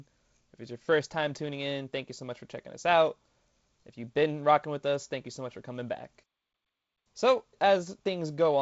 If it's your first time tuning in, thank you so much for checking us out. If you've been rocking with us, thank you so much for coming back. So, as things go